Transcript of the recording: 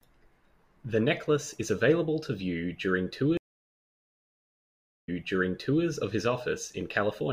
The necklace is available to view during tours of his office in California.